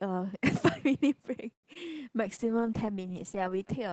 a five minutes break maximum ten minutes ya we take